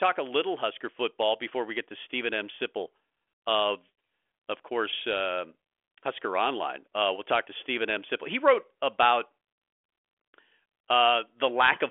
talk a little Husker football before we get to Steven M. Sipple of, of course, uh, Husker Online. Uh, we'll talk to Steven M. Sipple. He wrote about the lack of